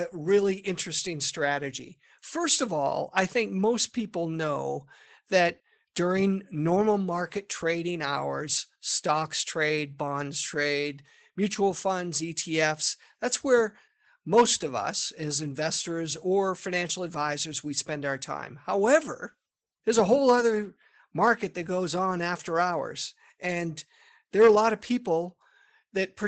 really interesting strategy. First of all, I think most people know that during normal market trading hours, stocks trade, bonds trade, mutual funds, ETFs, that's where most of us as investors or financial advisors we spend our time. However, there's a whole other market that goes on after hours and there are a lot of people that